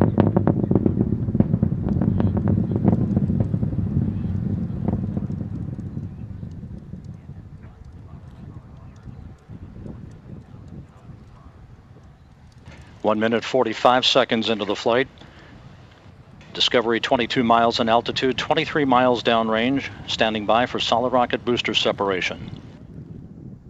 One minute 45 seconds into the flight. Discovery 22 miles in altitude, 23 miles downrange, standing by for solid rocket booster separation.